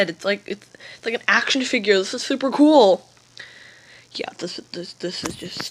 It's like it's, it's like an action figure. This is super cool. Yeah, this this this is just